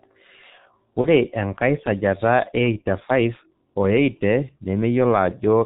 ore enkae sajata e 85, o 80 nemeyiolo ajo